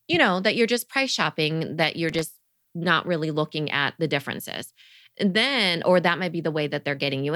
you know, that you're just price shopping, that you're just not really looking at the differences. And then, or that might be the way that they're getting you